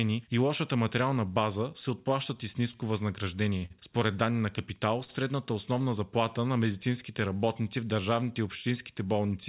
и лошата материална база се отплащат и с ниско възнаграждение. Според данни на Капитал, средната основна заплата на медицинските работници в държавата държавните и общинските болници